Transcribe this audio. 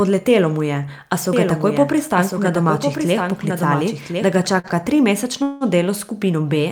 Spodletelo mu je, a so ga takoj po pristanku na domačih tleh poklicali, da ga čaka trimesečno delo s skupino B